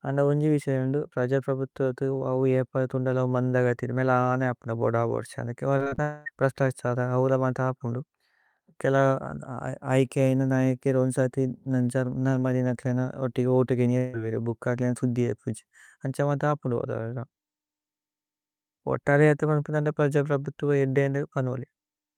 അന്ധു ഉന്ജി വിസയേന്ദു പ്രജപ്ര। ഭുത്വതു അവ്വിപദ ഥുന്ദല അവ്മന്ദ ഗതി।